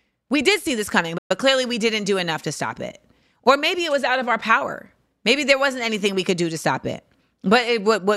We did see this coming, but clearly we didn't do enough to stop it. Or maybe it was out of our power. Maybe there wasn't anything we could do to stop it. But it, what,